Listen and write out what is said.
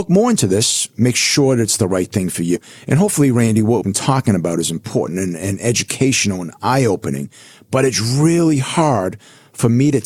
Look more into this, make sure that it's the right thing for you. And hopefully, Randy, what been talking about is important and, and educational and eye opening, but it's really hard for me to